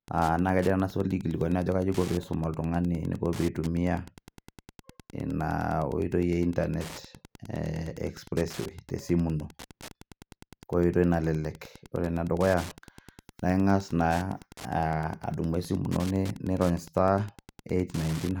Negira ena swali aikilikuan kaji inko piisum oltung'ani eniko piitumia ina oitoi e internet e express way te simu ino enkoitoi nalelek. Ore ene dukuya naake ing'as naa adumu esimu ino nirony star, eight-ninteen